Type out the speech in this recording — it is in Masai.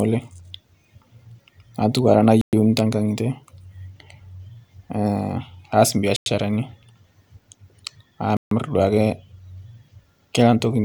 oleng' atuwara nayeuni tenkang'ite aas biasharani amir duake kila ntoki